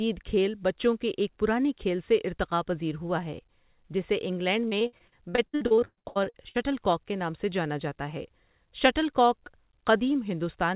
جدید کھیل بچوں کے ایک پرانے کھیل سے ارتقا پذیر ہوا ہے جسے انگلینڈ میں بیٹلڈور اور شٹل کاک کے نام سے جانا جاتا ہے، شٹل کاک قدیم ہندوستان